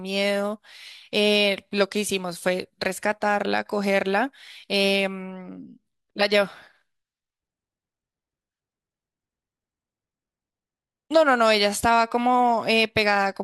miedo. Eh, lo que hicimos fue rescatarla, cogerla, eh, mm, la llev- No, no, no, ella estaba como eh, pegada